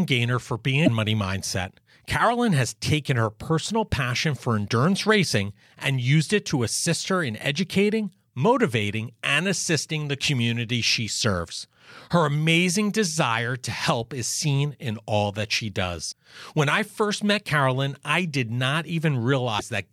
Gaynor for being Money Mindset. Caroline has taken her personal passion for endurance racing and used it to assist her in educating, motivating, and assisting the community she serves. Her amazing desire to help is seen in all that she does. When I first met Caroline, I did not even realize that